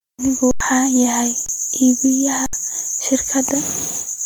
Anigu waxaan ahay iibiyaha shirkaddan.